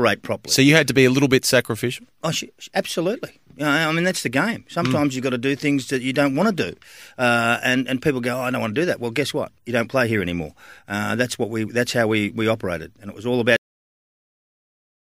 operate properly. So you had to be a little bit sacrificial. Oh, absolutely. I mean, that's the game. Mm. Sometimes mm. you've got to do things that you don't want to do, uh, and and people go, oh, "I don't want to do that." Well, guess what? You don't play here anymore. Uh, that's what we. That's how we, we operated, and it was all about